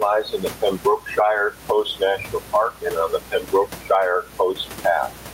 lies in the Pembrokeshire Coast National Park and on the Pembrokeshire Coast Path.